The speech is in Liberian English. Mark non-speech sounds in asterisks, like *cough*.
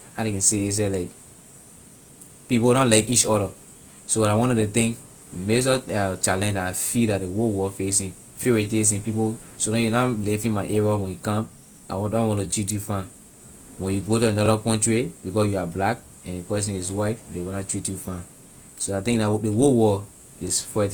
how ley can say itself like people na like each other so la one nor ley thing major *hesitation* challenge that I feel la ley whole world facing favoritism so you na live in my area when you come I will na want to treat you fine when you go to another country because you are black and ley person is white ley will na treat you fine so I think la ley whole world is fighting